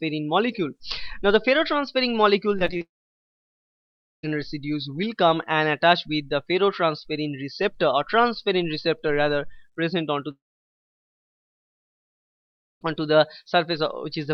molecule now the ferrotransferrin molecule that is iron residues will come and attach with the ferrotransferrin receptor or transferrin receptor rather present onto onto the surface of, uh, which is the